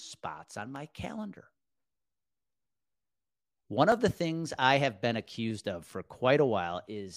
spots on my calendar? One of the things I have been accused of for quite a while is